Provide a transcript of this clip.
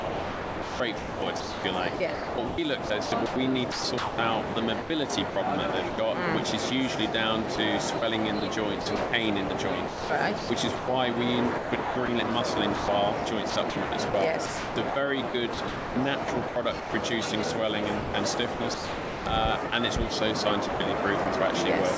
straightforward, if you like. Yeah. What we looked at is well, we need to sort out the mobility problem that they've got, mm. which is usually down to swelling in the joints and pain in the joints. Right. Which is why we green-lipped mussel for our joint supplement as well. Yes. It's a very good natural product for reducing swelling and, and stiffness, uh, and it's also scientifically proven to actually yes,